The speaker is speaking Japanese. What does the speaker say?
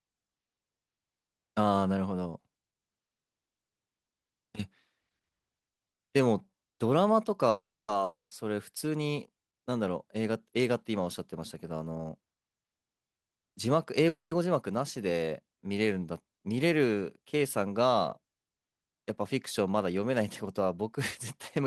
ああ、なるほど。え、でも、ドラマとか、それ普通に、なんだろう、映画、映画って今おっしゃってましたけど、あの、字幕、英語字幕なしで見れるんだ、見れる K さんが、やっぱフィクションまだ読めないってことは僕 絶対無